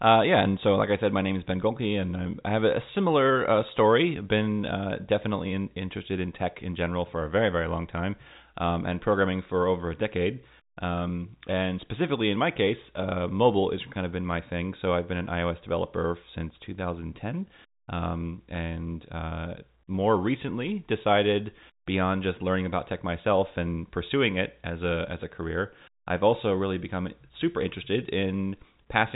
Uh, yeah, and so like I said, my name is Ben Gohlke, and I'm, i have a similar uh, story. Been uh, definitely in, interested in tech in general for a very, very long time, um, and programming for over a decade. Um, and specifically in my case, uh, mobile is kind of been my thing. So I've been an iOS developer since 2010. Um, and uh, more recently decided beyond just learning about tech myself and pursuing it as a, as a career, I've also really become super interested in passing